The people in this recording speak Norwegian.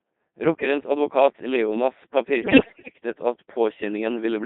Rockerens advokat, Leonas Papirtis, fryktet at påkjenningen ville